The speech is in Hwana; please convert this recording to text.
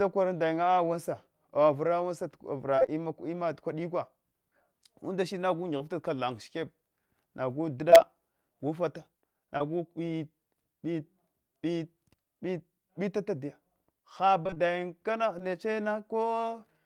korna dayin awansa awavra ansa ata ime at kudik uwda shide suda ngighfta kaltan shikweb nagu dada fatata na ba mbrit mbit mbit mbit tadiya haba-dayin kana nechna ko